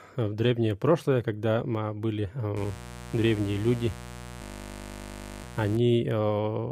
в древнее прошлое, когда мы а, были а, древние люди, они ну,